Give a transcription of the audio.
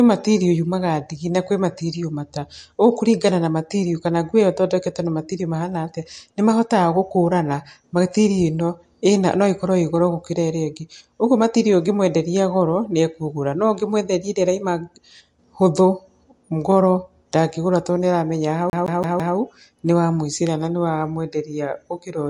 material yumaga ndigi na kwĩ material mata. Ũũ kũringana na material kana nguo ĩyo ĩthondeketwo na material mahana atĩa nĩmahotaga gũkũrana material ĩno ĩna, no ĩkorwo ĩĩ goro gũkĩra ĩrĩa ĩngĩ. Ũgwo material ĩyo ũngĩmwenderia goro nĩekũgũra, no ũngĩmwenderia ĩrĩa ĩraima hũthũ goro ndangĩgũra tondũ nĩ aramenya hau nĩwamũicĩra na nĩwamwenderia gũkĩra